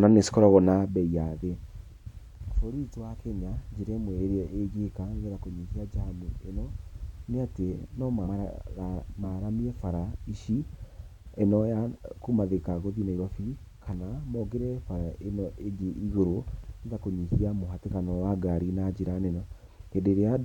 kuonania cikoragwo na mbei ya thĩ. Bũrũri witũ wa kenya njĩra ĩmwe ĩgiĩ kwagagĩra kũnyihia njamu ĩno nĩ atĩ no mararamie bara ici ĩno ya kuma Thika gũthi Nairobi kana mongerere bara ĩno ĩngĩ igũrũ getha kũnyihia mũhatikano wa ngari na njĩra nene. Hĩndĩ ĩrĩa andũ